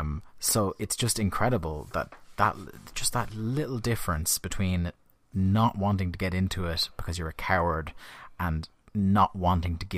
so it's just incredible that that just that little difference between not wanting to get into it because you're a coward and not wanting to give